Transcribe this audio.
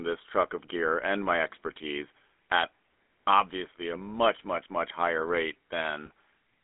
this truck of gear and my expertise at obviously a much, much, much higher rate than